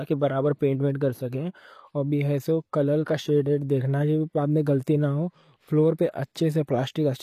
تاکہ برابر پینٹ کرسکے۔ کلر کا شیڈ دیکھنا، غلطی نہ ہو۔ فلور پہ اچھے سے پلاسٹک